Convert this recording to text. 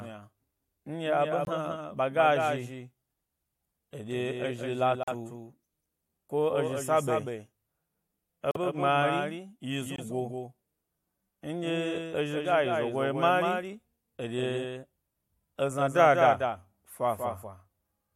snu yna, nɗye aɓe hna ɓaga zhi eɗyye ezhi lata ko ezhi saɓe. Eɓe bmari yi zago, nɗye ezhi gayi zogo mari eɗye, ezna dada fa fa